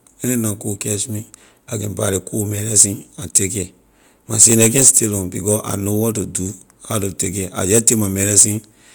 anytime cold catch me I can buy ley cold medicine I take it my sickness can’t stay long because I know what to do how to take it I jeh take my medicine